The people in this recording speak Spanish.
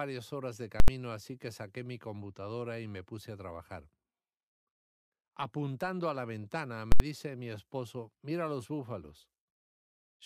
varias horas de camino, así que saqué mi computadora y me puse a trabajar. Apuntando a la ventana, me dice mi esposo, mira los búfalos.